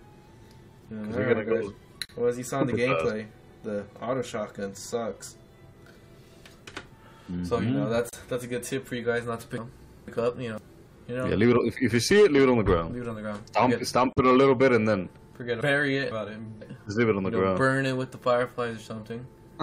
Yeah, you're gonna go well, as you saw in the gameplay, the auto shotgun sucks. Mm -hmm. So you mm-hmm. know that's that's a good tip for you guys not to pick up. You know, you know. Yeah, leave it. If, if you see it, leave it on the ground. Leave it on the ground. Stomp, stomp it a little bit and then forget about it. Bury it. Just leave it on the know, ground. Burn it with the fireflies or something.